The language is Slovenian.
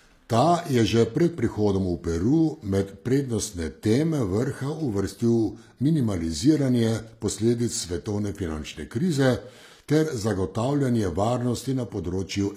Ta je že pred prihodom v Peru med prednostne teme vrha uvrstil minimaliziranje posledic svetovne finančne krize ter zagotavljanje varnosti na področju